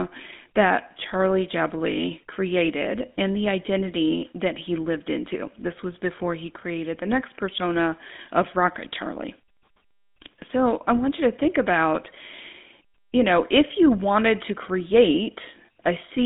that Charlie Jabaley created and the identity that he lived into. This was before he created the next persona of Rocket Charlie. So I want you to think about, you know, if you wanted to create a